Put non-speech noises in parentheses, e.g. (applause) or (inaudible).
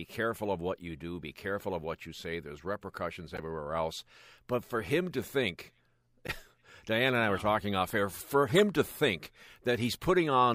careful of what you do, be careful of what you say. There's repercussions everywhere else. But for him to think, (laughs) Diane and I were talking off air, for him to think that he's putting on